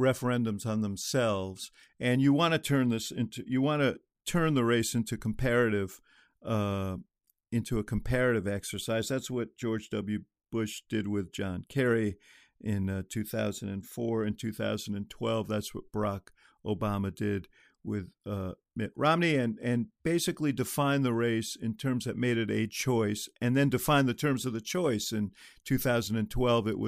referendums on themselves, and you want to turn this into you want to turn the race into comparative uh, into a comparative exercise. That's what George W. Bush did with John Kerry in uh, 2004 and 2012. That's what Barack Obama did with uh, Mitt Romney and, and basically define the race in terms that made it a choice and then define the terms of the choice. In 2012, it was